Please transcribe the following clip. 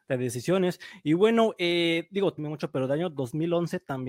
de decisiones. Y bueno, digo, mismo pero de año 2011, también